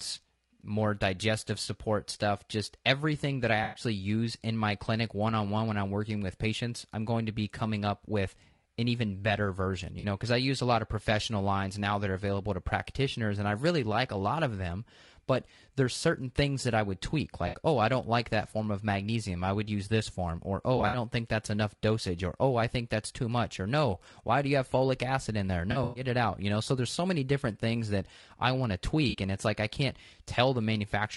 more digestive support stuff, just everything that I actually use in my clinic one on one when I'm working with patients, I'm going to be coming up with an even better version, you know, because I use a lot of professional lines now that are available to practitioners and I really like a lot of them. But there's certain things that I would tweak, like, oh, I don't like that form of magnesium. I would use this form. Or, oh, I don't think that's enough dosage. Or, oh, I think that's too much. Or, no, why do you have folic acid in there? No, get it out. You know, so there's so many different things that I want to tweak. And it's like, I can't tell the manufacturer